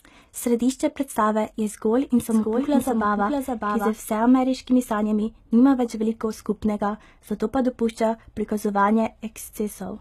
Središče predstave je zgolj in samo puhla zabava, ki z vseameriškimi sanjami nima več veliko skupnega, zato pa dopušča prikazovanje ekscesov.